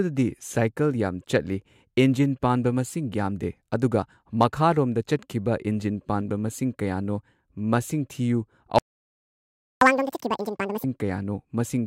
cycle ꯌꯥꯝ ꯆꯠꯂꯤ engine ꯄꯥꯟꯕ ꯃꯁꯤꯡ ꯌꯥꯝꯗꯦ ꯑꯗꯨꯒ ꯃꯈꯥꯔꯣꯝꯗ ꯆꯠꯈꯤꯕ ꯏꯟꯖꯤꯟ ꯄꯥꯟꯕ ꯃꯁꯤꯡ ꯀꯌꯥꯅꯣ ꯃꯁꯤꯡ ꯊꯤꯌꯨ ꯑꯋꯥꯡꯂꯣꯝꯗ ꯆꯠꯈꯤꯕ ꯏꯟꯖꯤꯟ ꯄꯥꯟꯕ ꯃꯁꯤꯡ ꯀꯌꯥꯅꯣ ꯃꯁꯤꯡ